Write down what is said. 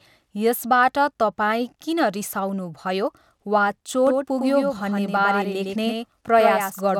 यसबाट तपाईँ किन रिसाउनुभयो वा चोट पुग्यो भन्ने बारे लेख्ने प्रयास